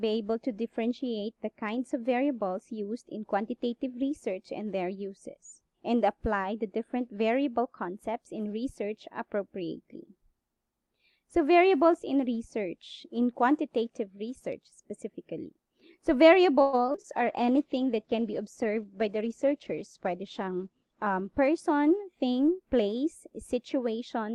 be able to differentiate the kinds of variables used in quantitative research and their uses, and apply the different variable concepts in research appropriately. So variables in research, in quantitative research specifically. So variables are anything that can be observed by the researchers. by the um, person, thing, place, situation,